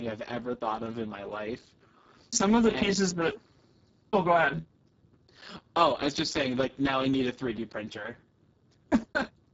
I've ever thought of in my life. Some of the and, pieces that. Oh, go ahead. Oh, I was just saying, like, now I need a 3D printer.